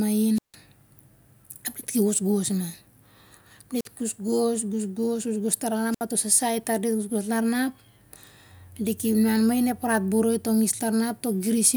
anmain, ap dit ki gosgos ma, ki gosgos. gosgos. gosgostar larna, mato sasai tar diat gosgos larna ap diki inan main ep rat boroi tongis larna ap toh girisin